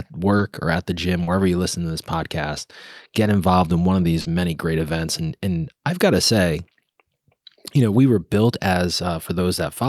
work, or at the gym, wherever you listen to this podcast, get involved in one of these many great events. And, and I've got to say, you know, we were built as, uh, for those that